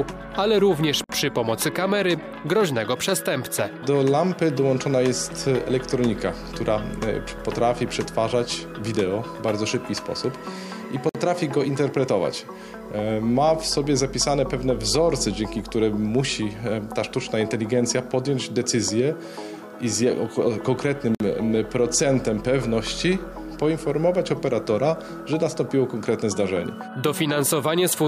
ale również przy pomocy kamery groźnego przestępcę. Do lampy dołączona jest elektronika, która e, potrafi przetwarzać wideo w bardzo szybki sposób i potrafi go interpretować. E, ma w sobie zapisane pewne wzorce, dzięki którym musi e, ta sztuczna inteligencja podjąć decyzję i z konkretnym procentem pewności poinformować operatora, że nastąpiło konkretne zdarzenie. Dofinansowanie z